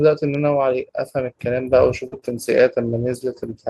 بدأت إن أنا أوعى أفهم الكلام بقى وأشوف التنسيقات لما نزلت في